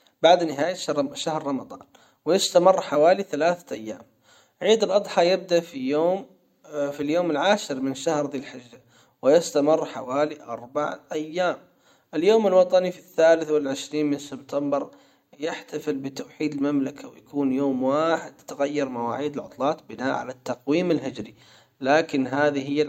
بعد نهاية شهر شهر رمضان ويستمر حوالي ثلاثة ايام عيد الاضحى يبدأ في يوم في اليوم العاشر من شهر ذي الحجة. ويستمر حوالي اربعة ايام اليوم الوطني في الثالث والعشرين من سبتمبر يحتفل بتوحيد المملكة ويكون يوم واحد تتغير مواعيد العطلات بناء على التقويم الهجري لكن هذه هي